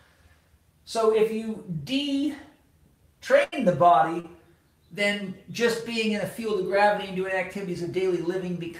So if you de-train the body, then just being in a field of gravity and doing activities of daily living becomes